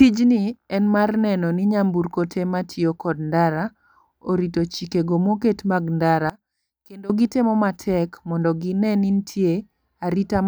Tijni en mar neno ni nyamburko te matiyo kod ndara, orito chike go moket mag ndara. Kendo gitemo matek mondo gine ni nitie, arita